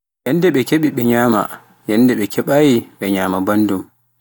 yannde ɓe keɓi nyama yande ɓe kebaayi mɓe nyama bandum